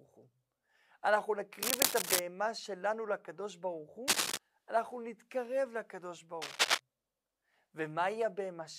הוא. אנחנו נקריב את הבהמה שלנו לקדוש ברוך הוא, אנחנו נתקרב לקדוש ברוך הוא. ומהי הבהמה